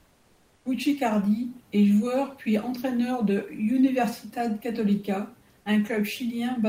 Buccicardi est joueur puis entraîneur de Universidad Católica, un club chilien